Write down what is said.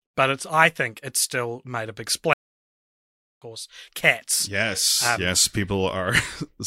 but it's I think it's still made a big splash course Cats. Yes, um, yes, people are